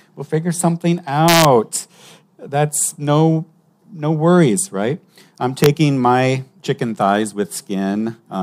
We'll figure something out. That's no no worries, right? I'm taking my chicken thighs with skin,